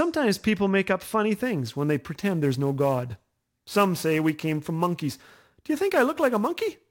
sometimes people make up funny things when they pretend there's no God. Some say we came from monkeys. Do you think I look like a monkey?